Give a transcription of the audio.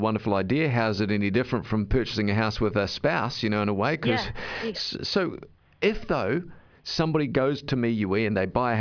wonderful idea. How is it any different from purchasing a house with a spouse, you know, in a way? Cause, yeah. So, if though somebody goes to Miuwi, and they buy a